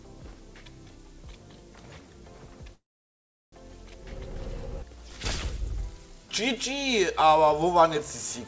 GG, aber wo waren jetzt die